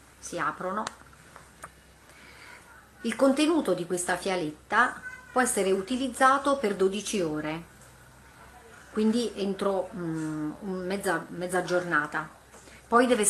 si aprono. Il contenuto di questa fialetta può essere utilizzato per 12 ore, quindi entro mm, mezza, mezza, giornata, poi deve